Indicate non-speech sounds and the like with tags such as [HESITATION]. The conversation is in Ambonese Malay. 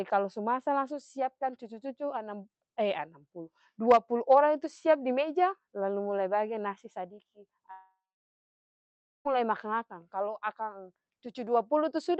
kalu su masa siapkan cucu-cucu anam [HESITATION] dua pulu orang itu siap dimeja lalu mulai bage nasi sadiki, mulai makang akang kalu akang cucu dua pulu tuh sudah,